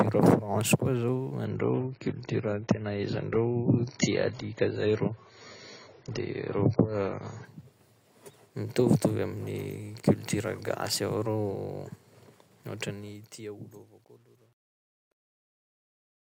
France koa zao o, gn'andreo culture tena ahaiza andreo tia alika zay reo, de reo koa mitovitovy amin'ny culture gasy avao reo, ohatrany tia olo avao koa ndreo reo.